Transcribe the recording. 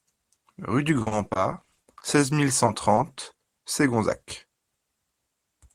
Rue du Grand Pas, seize mille cent trente Segonzac